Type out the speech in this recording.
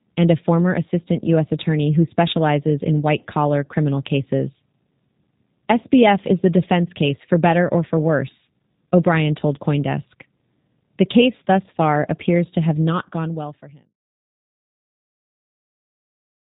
and a former assistant U.S. attorney who specializes in white collar criminal cases. SBF is the defense case for better or for worse, O'Brien told Coindesk. The case thus far appears to have not gone well for him, and I doubt the defense will have any